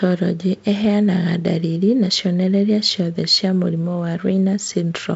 Ontology ĩheanaga ndariri na cionereria ciothe cia mũrimũ wa Raine syndrome.